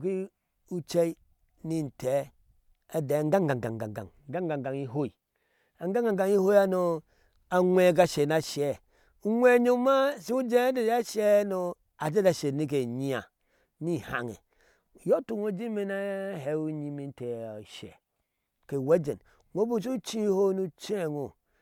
ucɛi ni intɛɛ adee a gaŋ gaŋ gaŋ gaŋ gaŋ gaŋ ihoi. a gan gan gan gan ihoihano, agwee ga sher ni ashɛɛ, unwɛɛ unyom ma ujɛɛ ɛti iyee asheeno enyiya ni ihanne iyɔɔ ituk iŋoo ujɛɛ ime ni a hewiyimno inyimee inte ashɛ ke nwee ajen iŋo bik shu ci chii ni ucɛn e iŋo